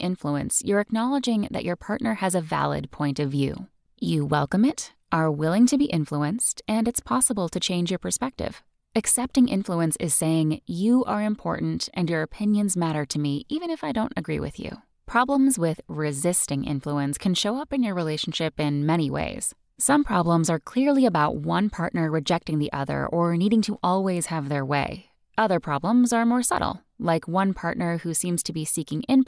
influence, you're acknowledging that your partner has a valid point of view. You welcome it, are willing to be influenced, and it's possible to change your perspective. Accepting influence is saying, You are important and your opinions matter to me, even if I don't agree with you. Problems with resisting influence can show up in your relationship in many ways. Some problems are clearly about one partner rejecting the other or needing to always have their way. Other problems are more subtle, like one partner who seems to be seeking input